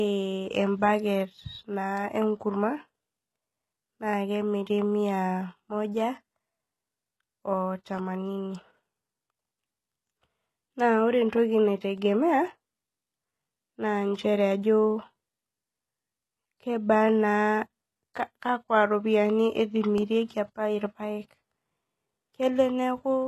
embaket enkurma na kemiri mia moja otamanini na ore entoki naitegemea na kakwa ropiyani etumirieki apa irpaek kelo neaku neaku